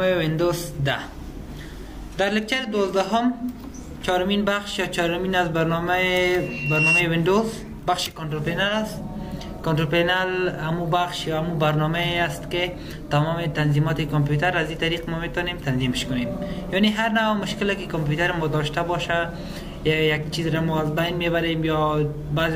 ویندوز ده در لکچر 12 چهارمین بخش یا چهارمین از برنامه برنامه ویندوز بخش کنترل پینل است کنترل پینل همو بخش یا همو برنامه است که تمام تنظیمات کامپیوتر از این طریق ما میتونیم تنظیمش کنیم یعنی هر نوع مشکلی که کامپیوتر ما داشته باشه یا یک چیز را ما از بین میبریم یا بعضی